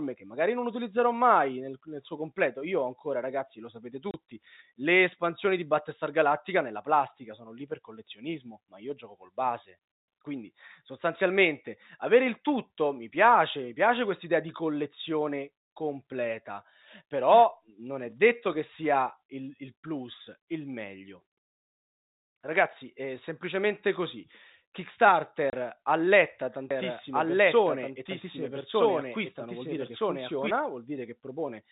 che magari non utilizzerò mai nel, nel, suo completo. Io ancora, ragazzi, lo sapete tutti, le espansioni di Battlestar Galactica nella plastica, sono lì per collezionismo, ma io gioco col base. Quindi sostanzialmente avere il tutto mi piace, mi piace questa idea di collezione completa, però non è detto che sia il, il plus, il meglio. Ragazzi, è semplicemente così. Kickstarter alletta tantissime persone e tantissime persone acquistano, vuol dire che funziona, vuol dire che propone